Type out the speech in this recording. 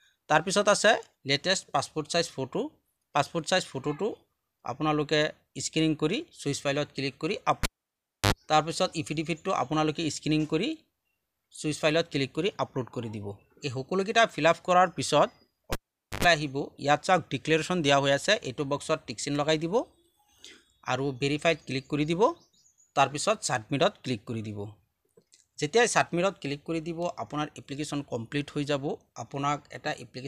তাৰপিছত আছে latest passport size photo passport size ফটোটো আপোনালোকে স্ক্ৰিনিং কৰি চুইচ ফাইলত ক্লিক কৰি আপলোড তাৰপিছত ইফিডিফিটটো আপোনালোকে স্ক্ৰিনিং কৰি চুইচ ফাইলত ক্লিক কৰি আপলোড কৰি দিব এই সকলোকেইটা ফিল আপ কৰাৰ পিছত আহিব ইয়াত চাওক ডিক্লেৰেশ্যন দিয়া হৈ আছে এইটো বক্সত টিকচিন লগাই দিব আৰু ভেৰিফাইড ক্লিক কৰি দিব তাৰপিছত ছাবমিটত ক্লিক কৰি দিব যেতিয়াই ছাবমিটত ক্লিক কৰি দিব আপোনাৰ এপ্লিকেশ্যন কমপ্লিট হৈ যাব আপোনাক এটা এপ্লিকেশ্যন